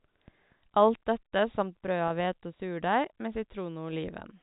Alt dette samt brød av hvete og surdeig, med sitron og oliven.